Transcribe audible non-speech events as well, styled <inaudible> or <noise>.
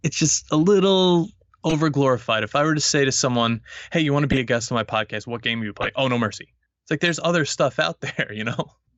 it's just a little overglorified if i were to say to someone hey you want to be a guest on my podcast what game do you play oh no mercy it's like there's other stuff out <laughs> there you know